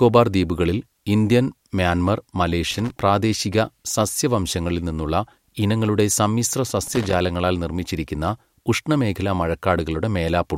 നിക്കോബാർ ദ്വീപുകളിൽ Indian, Myanmar, Malaysian, പ്രാദേശിക, സസ്യ വംശങ്ങളിൽ നിന്നുള്ള ഇനങ്ങളുടെ സമ്മിശ്ര സസ്യജാലങ്ങളാൽ നിർമ്മിച്ചിരിക്കുന്ന ഉഷ്ണമേഖലാ മഴക്കാടുകളുടെ മേലാപ്പ്